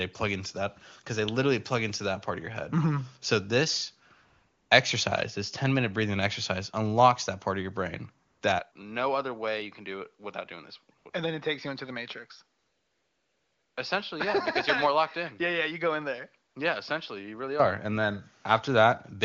they plug into that because they literally plug into that part of your head. Mm-hmm. So this exercise, this 10 minute breathing exercise, unlocks that part of your brain that no other way you can do it without doing this. And then it takes you into the matrix. Essentially, yeah, because you're more locked in. Yeah, yeah, you go in there. Yeah, essentially, you really are. And then after that,